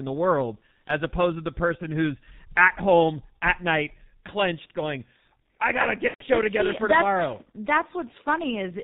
in the world as opposed to the person who's at home at night clenched going I gotta get show but together see, for that's, tomorrow. That's what's funny is,